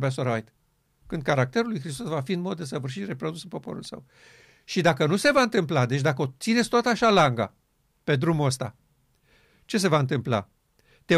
Sora White, când caracterul lui Hristos va fi în mod de săvârșire produs în poporul său. Și dacă nu se va întâmpla, deci dacă o țineți tot așa langa pe drumul ăsta, ce se va întâmpla?